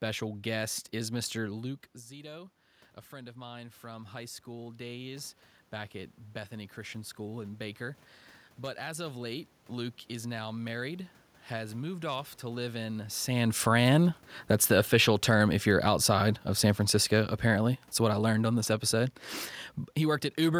special guest is Mr. Luke Zito, a friend of mine from high school days back at Bethany Christian School in Baker. But as of late, Luke is now married, has moved off to live in San Fran, that's the official term if you're outside of San Francisco, apparently. That's what I learned on this episode. He worked at Uber